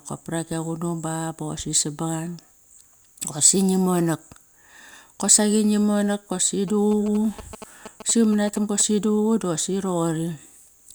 nokop paragi a qunung ba boqosi sabangang Qosi ngi monak, kosaqi ngi monak bosi duququ bosi manatam bosi duququ doqosi roqori.